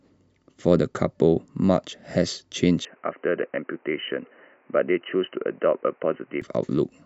for the couple much has changed after the amputation but they choose to adopt A positive outlook